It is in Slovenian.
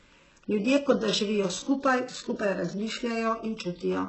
Ljudje kot da živijo skupaj, skupaj razmišljajo in čutijo.